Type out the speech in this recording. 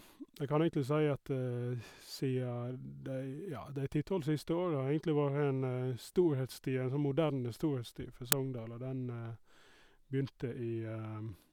En kan egentlig si at, sia de ja, de ti tolv siste åra har egentlig vore en storhetstid, en sånn moderne storhetstid for Sogndal, og den begynte i